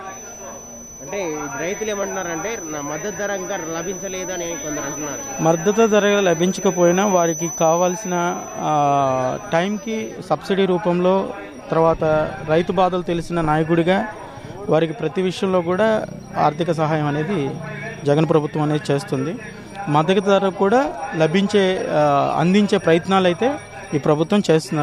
అంటే రైతులు ఏమంటున్నారంటే మద్దతు ధర ఇంకా లభించలేదని కొందరు అంటున్నారు మద్దతు ధర లభించకపోయినా వారికి కావాల్సిన టైంకి సబ్సిడీ రూపంలో తర్వాత రైతు బాధలు తెలిసిన నాయకుడిగా వారికి ప్రతి విషయంలో కూడా ఆర్థిక సహాయం అనేది జగన్ ప్రభుత్వం అనేది చేస్తుంది మద్దతు ధర కూడా లభించే అందించే ప్రయత్నాలు అయితే ఈ ప్రభుత్వం చేస్తుంది